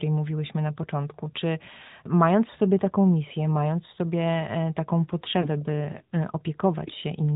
mówiłyśmy na początku. Czy mając w sobie taką misję, mając w sobie e, taką potrzebę, by e, opiekować się